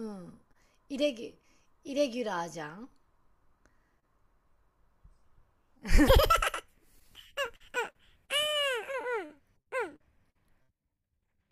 うん。イレギュ、イレギュラーじゃんうん、うん。ああ、うんうん。うん、